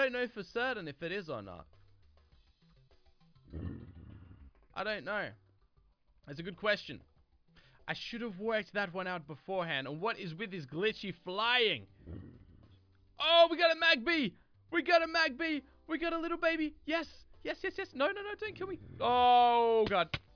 don't know for certain if it is or not. I don't know. That's a good question. I should have worked that one out beforehand. And what is with this glitchy flying? Oh, we got a Magby! We got a Magby! We got a little baby! Yes! Yes, yes, yes. No, no, no. Don't kill me. Oh, God.